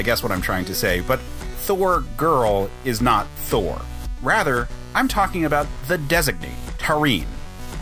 guess what I'm trying to say, but Thor girl is not Thor. Rather, I'm talking about the designate, Tarene,